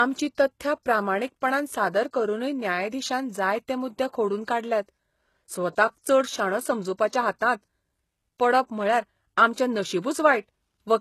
आमचीं तथ्यां प्रामाणीकपणान सादर करूनय न्यायाधीशान जायते मुद्दे खोडून काडल्यात. स्वताक चड शाणो समजूप्याच्या हातांत पडप म्हळ्यार आमचें नशीबच वायट. वकील